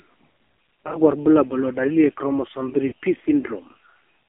Kakwa irbulabol o dalili e Chromosome 3p syndrome?